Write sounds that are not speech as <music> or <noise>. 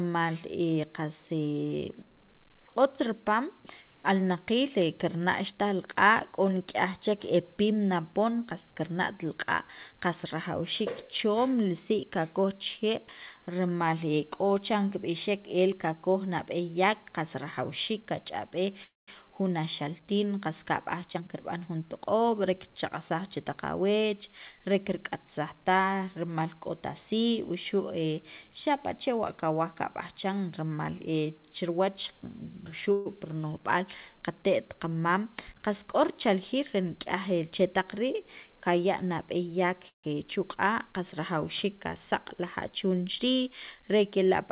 rimal qas <hesitation> otz ripaam alnaqiil kirna'xtaj li q'a' k'o nik'yaj chek e piim na poon qast kirna' li q'a' qas rajawxiik choom li sii' qakoj chixe' rimal k'o chan kib'ixek el kakoj nab'eey yak qas rajawxiik qach'ab'ej jun axaltin qas kab'aj chiran re kirb'an jun toq'oob' re kirchaq'ajsaj chetaq aweech re kirk'atsaj taj, rimal k'ot asii' xapa' wuxu' <hesitation> xapa' chewa' kab'aj chan rimal <hesitation> chi riwach wuxu' pir no'jb'aal qate't qamam qas k'o richaljiil nik'yaj chetaq rii' kaya' nab'eey yak chu' q'a' qas rajawxiik qasaq' la achuun chi riij re kela' pi